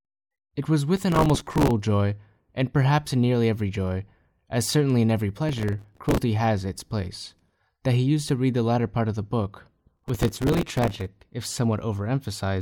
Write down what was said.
It was with an almost cruel joy, and perhaps in nearly every joy, as certainly in every pleasure, cruelty has its place, that he used to read the latter part of the book, with its really tragic, if somewhat overemphasized,